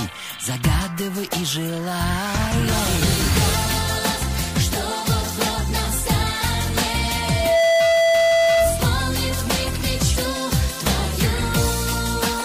загадывай и желай.